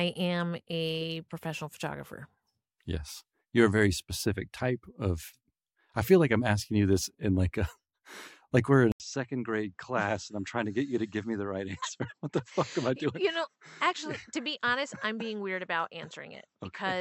am a professional photographer. Yes. You're a very specific type of I feel like I'm asking you this in like a like we're in a second grade class and I'm trying to get you to give me the right answer. what the fuck am I doing? You know, actually to be honest, I'm being weird about answering it okay. because